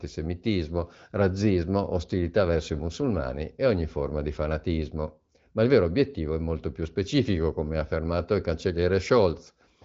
antisemitismo, razzismo, ostilità verso i musulmani e ogni forma di fanatismo. Ma il vero obiettivo è molto più specifico, come ha affermato il cancelliere Scholz.